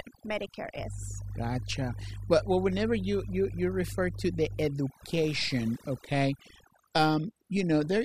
Medicare is. Gotcha. But well, whenever you you you refer to the education, okay, um, you know there